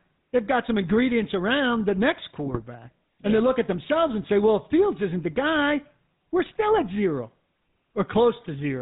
they've got some ingredients around the next quarterback. And yeah. they look at themselves and say, well, if Fields isn't the guy, we're still at zero or close to zero.